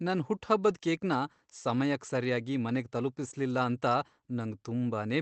ನನ್ ಹುಟ್ಹಬ್ಬದ್ ಕೇಕ್ನ ಸಮಯಕ್ ಸರ್ಯಾಗಿ ಮನೆಗ್ ತಲುಪಿಸ್ಲಿಲ್ಲ ಅಂತ ನಂಗ್ ತುಂಬಾನೇ